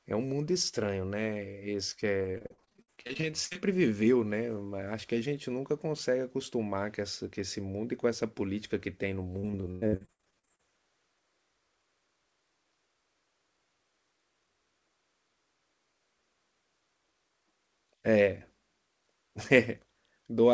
É um mundo estranho, né? Esse que é que a gente sempre viveu, né? Mas Acho que a gente nunca consegue acostumar com essa, com esse mundo e com essa política que tem no mundo, né? É, doa